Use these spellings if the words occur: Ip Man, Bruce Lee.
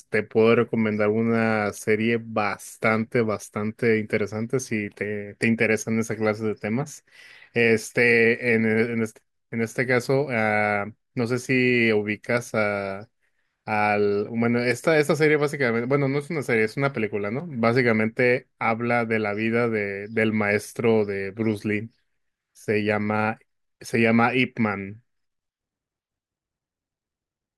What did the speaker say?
te puedo recomendar una serie bastante, bastante interesante si te, te interesan esa clase de temas. Este, en, en este, en este caso, ah, no sé si ubicas a, al, bueno, esta, esta serie básicamente, bueno, no es una serie, es una película, ¿no? Básicamente habla de la vida de, del maestro de Bruce Lee. Se llama, se llama Ip Man.